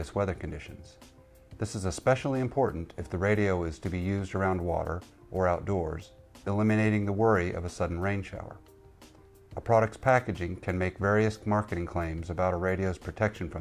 weather conditions. This is especially important if the radio is to be used around water or outdoors, eliminating the worry of a sudden rain shower. A product's packaging can make various marketing claims about a radio's protection from